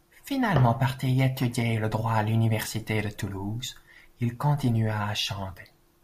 Finalement parti étudier le droit à l'université de Toulouse, il continua à chanter.